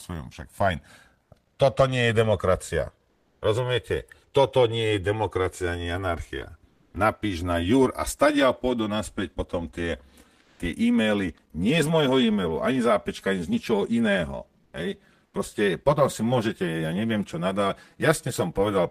svojom, však fajn. Toto nie je demokracia. Rozumiete? Toto nie je demokracia ani anarchia napíš na Jur a stadial pôjdu naspäť potom tie, tie e-maily, nie z môjho e-mailu, ani z APčka, ani z ničoho iného. Hej? Proste potom si môžete, ja neviem čo nadávať. Jasne som povedal,